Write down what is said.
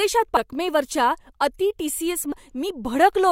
परदेशात रकमेवरच्या अति टी.सी.एस.मुळं मी भडकलोय.